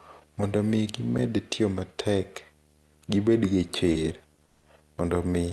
mondo omii gimed tiyo matek, gibed gi chir, mondo omii